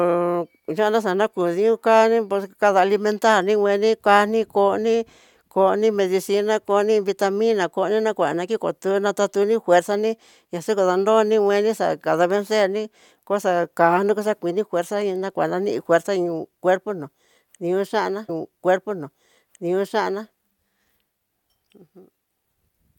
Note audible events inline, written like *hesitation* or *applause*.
Por yana xaniku ndiuka ni kadani alimentar ni ngueni, kani koni koni medicina koni vitamina, koniná kuana nakuna kikotuna natuni fuerzani, naxa kadanroni ngueni xakada vencerni cosa kano kuxakuini fuerza ña dakuanani iin fuerza *hesitation* cuerpo no ihóxhana.